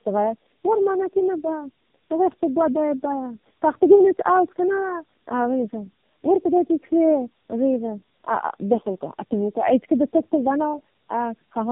saghaya wurt mana ki na ba? Ghigh cha gwadaya baya, kaghe tege nach all nch king ghighe, wir tegeki kede ghi ghe, aa da hull ka a tevau ka, aska da lege vanau, a ha'a ha